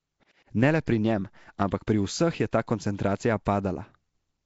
Ne le pri njem, ampak pri vseh je ta koncentracija padala.